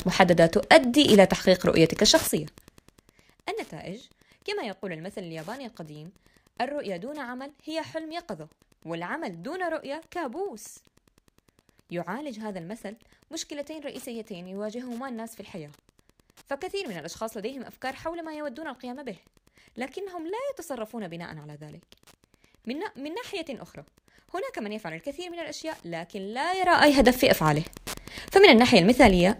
محددة تؤدي إلى تحقيق رؤيتك الشخصية. النتائج كما يقول المثل الياباني القديم الرؤية دون عمل هي حلم يقظة والعمل دون رؤية كابوس يعالج هذا المثل مشكلتين رئيسيتين يواجههما الناس في الحياة فكثير من الأشخاص لديهم أفكار حول ما يودون القيام به لكنهم لا يتصرفون بناء على ذلك من, من ناحية أخرى هناك من يفعل الكثير من الأشياء لكن لا يرى أي هدف في أفعاله فمن الناحية المثالية